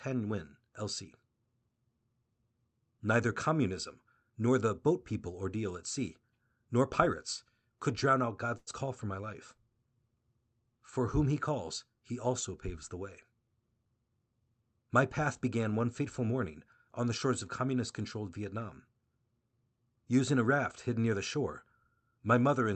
Tan Nguyen, LC. Neither communism, nor the boat people ordeal at sea, nor pirates could drown out God's call for my life. For whom he calls, he also paves the way. My path began one fateful morning on the shores of communist controlled Vietnam. Using a raft hidden near the shore, my mother and